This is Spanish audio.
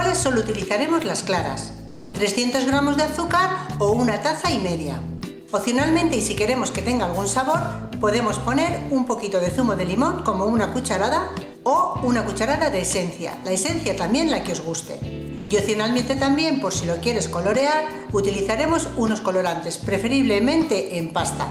cuales solo utilizaremos las claras, 300 gramos de azúcar o una taza y media. Opcionalmente y si queremos que tenga algún sabor, podemos poner un poquito de zumo de limón como una cucharada o una cucharada de esencia, la esencia también la que os guste. Y opcionalmente también, por si lo quieres colorear, utilizaremos unos colorantes, preferiblemente en pasta,